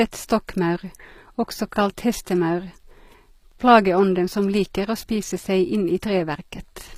sett stokkmaur, også kalt hestemaur, plageånden som liker å spise seg inn i treverket?